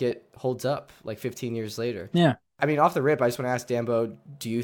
it holds up like 15 years later. Yeah. I mean, off the rip, I just want to ask Danbo, do you